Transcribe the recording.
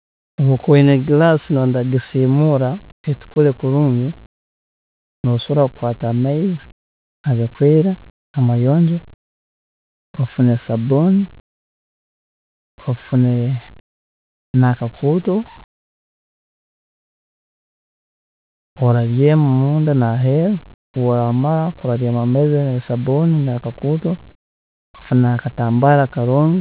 Obu okuba oyine egilasi noyenda kugisiimuura etukure kulungi, nosobola kukwaata amaizi agakweera amayonjo, ofune sabuuni, ofune n'akakuuto, orabyeemu munda naheeru, obu oramara kurabyaamu amaizi nesabuuni nakakuutu ofune akatambaara akarungi